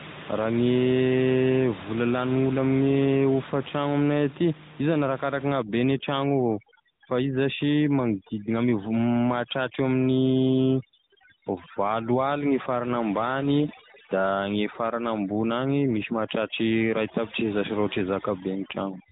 Raha gne vola lagnin'olo amine hofatrano aminay aty, io zany arakarakign'habegne tragno avao, fa izy zash magnodidigny ame vo- mahatratry amin'ny valo aligny farany ambany da gne farany ambogn'any misy mahatratry ray tapitrisa zany raha ohatry ka hoe zakabe gne tragno.